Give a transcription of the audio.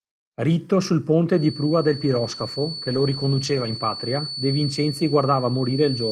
Ritto sul ponte di prua del piroscafo, che lo riconduceva in patria, De Vincenzi guardava morire il giorno.